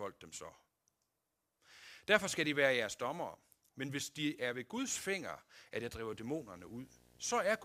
folk dem så? Derfor skal de være jeres dommere. Men hvis de er ved Guds fingre, at jeg driver dæmonerne ud, så er